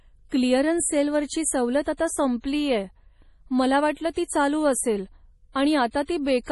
Clearance सेलवरची सवलत आता संपलीये. मला वाटलं ती चालू असेल आणि आता ती बेकार